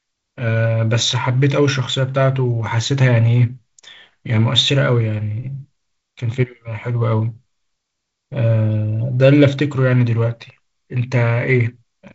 آه بس حبيت قوي الشخصية بتاعته وحسيتها يعني ايه يعني مؤثرة قوي يعني كان فيلم حلو قوي آه ده اللي افتكره يعني دلوقتي انت ايه